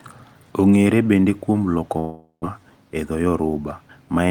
Ong`ere bende kuom loko e dhoyoruba maen